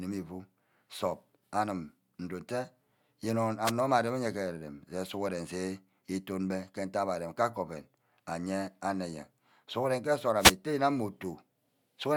nnifu sup anim ndo-atte yene anor gbe areme ke are-rem sughuren je ítone-beh mme ntack abbe arem kake oven aye anor eyen. sughuren ke nsort amme utte igam utu. sughuren